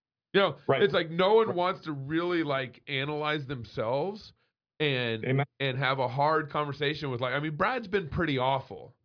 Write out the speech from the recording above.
know, right. it's like no one right. wants to really like analyze themselves and Amen. and have a hard conversation with like I mean Brad's been pretty awful,